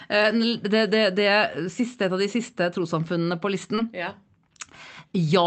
Eh, det, det, det siste, et av de siste trossamfunnene på listen. Ja.